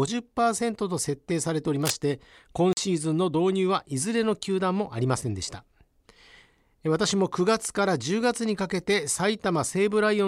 50%と設定されておりまして今シーズンの導入はいずれの球団もありませんでした私も9月から10月にかけて埼玉西武ライオ